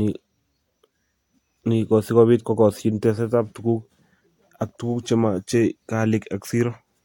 Ni ko si kobiit kogosyin tesetap tuguuk ak tuguuk che machei kaalik ak siro